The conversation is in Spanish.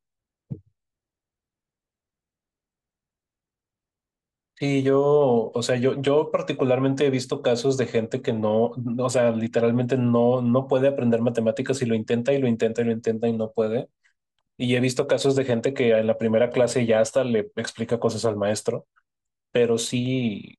Sí, yo, o sea, yo, yo particularmente he visto casos de gente que no, no, o sea, literalmente no, no puede aprender matemáticas y lo intenta y lo intenta y lo intenta y no puede. Y he visto casos de gente que en la primera clase ya hasta le explica cosas al maestro, pero sí,